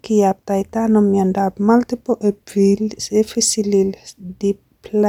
kiyaptaita ano miondop multiple epiphyseal dysplasia